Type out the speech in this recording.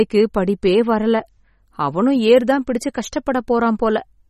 புள்ளைக்குப் படிப்பே வரல.அவனும் ஏர் தான் பிடிச்சி கஷ்டப்பட போறான் போல.